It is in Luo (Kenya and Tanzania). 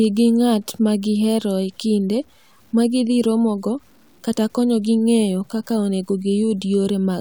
gi ng’at ma gihero e kinde ma gidhi romogo kata konyogi ng’eyo kaka onego giyud yore mag